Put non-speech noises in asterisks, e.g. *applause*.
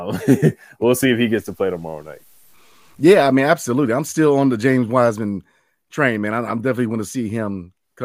*laughs* we'll see if he gets to play tomorrow night. Yeah, I mean, absolutely. I'm still on the James Wiseman train, man. I, am definitely want to see him come